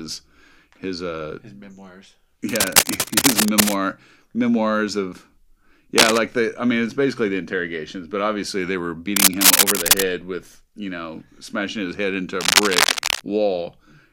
his uh his memoirs. Yeah, his memoir memoirs of yeah, like the I mean, it's basically the interrogations, but obviously they were beating him over the head with you know smashing his head into a brick wall.